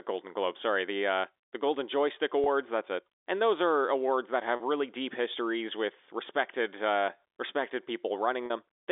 Golden Globe. Sorry, the uh, the Golden Joystick Awards. That's it. And those are awards that have really deep histories with respected uh, respected people running them.